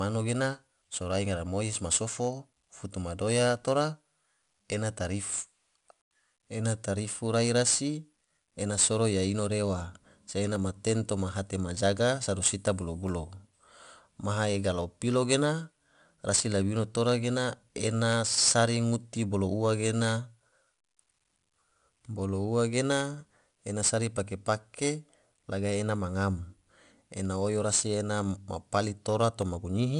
mano gena, dadi mano gena surai ma ngaramoi se ma sofo futu madoya tora ena tarifu rai rasi ena soro iya soro ino rewa se ene ma ten toma hate majaga sodo sita bulo-bulo, maha ega lao pilo ge, rasi labino tora gena ena sari nguti bolo ua gena sari pake-pake la gahi ena ma ngam, ena oyo rasi ena ma pali tora toma gunyihi.